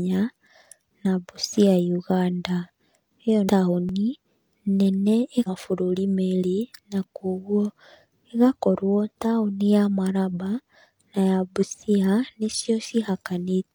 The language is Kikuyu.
na Busia Uganda. Ĩyo taũni nene mabũrũri merĩ na koguo ĩgakorwo taũni ya Maraba, na ya Busia nĩcio cihakanĩtie